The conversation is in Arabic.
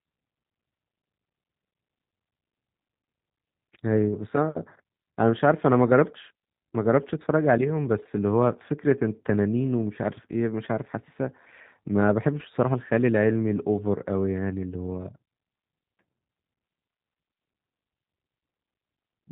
ايوه بس انا انا مش عارف انا ما جربتش ما جربتش اتفرج عليهم بس اللي هو فكرة التنانين ومش عارف ايه مش عارف حاسسها ما بحبش بصراحة الخيال العلمي الاوفر قوي يعني اللي هو